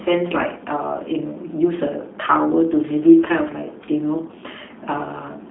sense like err you know use a towel to maybe kind of like you know err